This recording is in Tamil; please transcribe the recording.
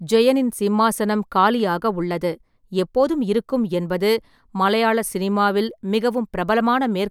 "ஜெயனின் சிம்மாசனம் காலியாக உள்ளது, எப்போதும் இருக்கும்" என்பது' மலையாள சினிமாவில் மிகவும் பிரபலமான